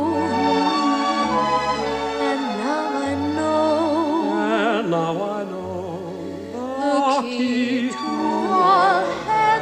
And now I know. And now I